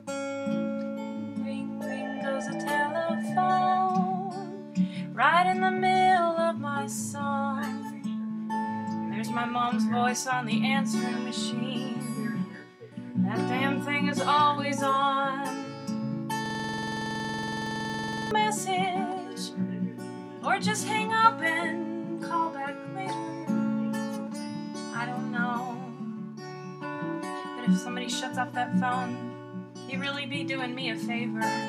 my mom's voice on the answering machine. That damn thing is always on. message or just hang up and call back later. I don't know. But if somebody shuts off that phone, you really be doing me a favor.